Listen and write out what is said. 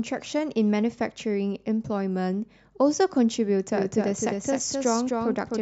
contraction in manufacturing employment also contributed to the sector's strong productivity